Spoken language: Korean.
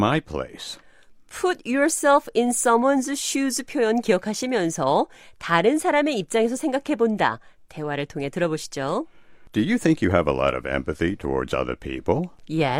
my place. put yourself in someone's shoes 표현 기억하시면서 다른 사람의 입장에서 생각해 본다. 대화를 통해 들어보시죠. Do you think you have a lot of empathy towards other people? Yes,